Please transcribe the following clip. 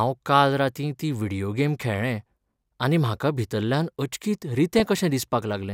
काल रातीं ती व्हिडियो गेम खेळ्ळें आनी म्हाका भितरल्यान अचकीत रितें कशें दिसपाक लागलें.